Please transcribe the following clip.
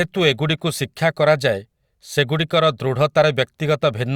ଯେହେତୁ ଏଗୁଡିକୁ ଶିକ୍ଷା କରାଯାଏ ସେଗୁଡିକର ଦୃଢତାରେ ବ୍ୟକ୍ତିଗତ